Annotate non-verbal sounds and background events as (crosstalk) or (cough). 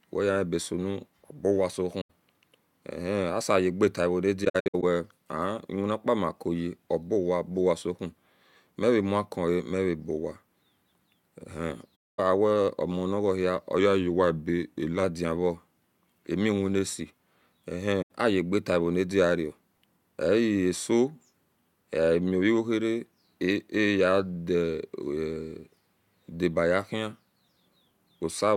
weyeni ebesu na abawasohu ee aseye gatae ronadina an ewina kia makuye obowa obowa sou mevemukoe mirebowa ehi (hesitation) awoa omonawehi oyehuwaebe aladivo amiwinasie ih ayege ta vonadiro easo agamiregohere (hesitation) ayedie baye hie osevohie